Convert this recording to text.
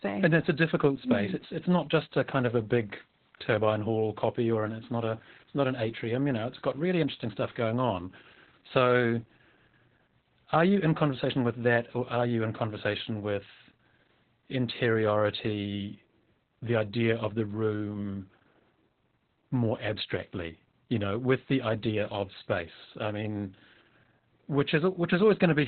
space, and it's a difficult hmm. space. Mm. It's it's not just a kind of a big turbine hall copy, or and it's not a it's not an atrium. You know, it's got really interesting stuff going on. So, are you in conversation with that, or are you in conversation with interiority, the idea of the room, more abstractly? You know, with the idea of space. I mean which is which is always going to be